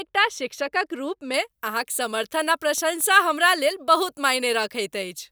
एकटा शिक्षकक रूपमे अहाँक समर्थन आ प्रशंसा हमरा लेल बहुत मायने रखैत अछि।